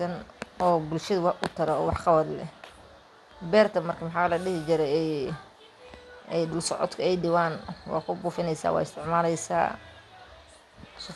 oo bulshada wax utara oo wax qabad leh, beerta marka maxa ladhihi jiray ey dhul socodka ay dhibaan wad kubuufineysa wad isticmaaleysa si